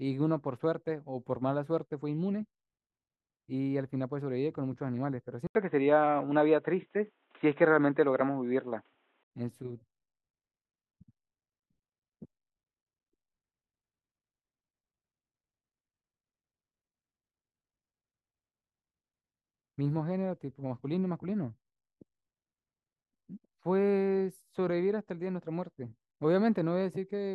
y uno por suerte o por mala suerte fue inmune y al final pues sobrevive con muchos animales, pero siento que sería una vida triste si es que realmente logramos vivirla en su mismo género, tipo masculino y masculino. Pues sobrevivir hasta el día de nuestra muerte. Obviamente no voy a decir que